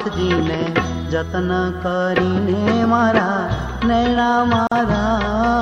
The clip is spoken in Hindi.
जी ने जतन करी ने मारा नैना मारा